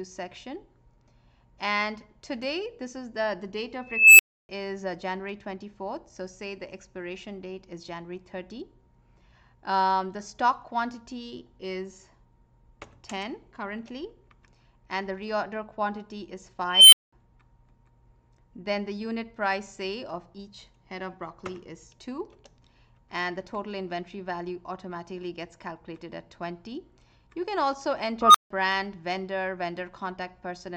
section. And today, this is the, the date of is uh, January 24th. So say the expiration date is January 30. Um, the stock quantity is 10 currently and the reorder quantity is 5 then the unit price say of each head of broccoli is 2 and the total inventory value automatically gets calculated at 20 you can also enter brand vendor vendor contact person